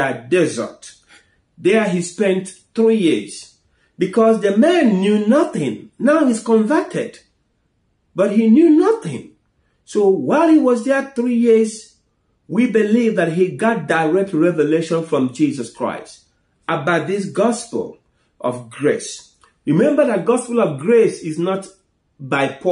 desert. There he spent three years because the man knew nothing. Now he's converted, but he knew nothing. So while he was there three years, we believe that he got direct revelation from Jesus Christ about this gospel of grace. Remember that gospel of grace is not by